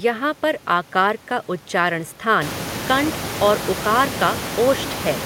यहाँ पर आकार का उच्चारणस्थान कण्ठ और उकार का ओष्ठ है।